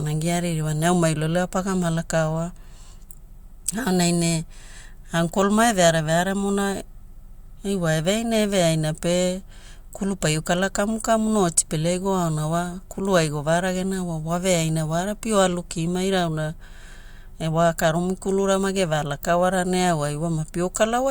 vanagia aririwana ne aumai lualua pagama lakaoa. Aonai ne uncle mae veare veare mona, oi wa eveaina eveaina pe kulu paio kala kamukamu no otipele ai goaoana wa, kulu ai govaragena wa waveaina wara pio alu kima irauna ne wa karomi kulura mage valakaoarana eauai ne pio kala wai